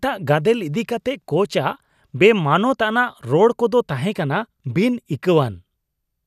ᱮᱴᱟᱜ ᱜᱟᱫᱮᱞ ᱤᱫᱤ ᱠᱟᱛᱮ ᱠᱳᱪ ᱟᱜ ᱵᱮᱢᱟᱱᱚᱛ ᱟᱱᱟᱜ ᱨᱚᱲ ᱠᱚᱫᱚ ᱛᱟᱦᱮᱸ ᱠᱟᱱᱟ ᱵᱤᱱᱼᱤᱠᱟᱹᱣᱟᱱ ᱾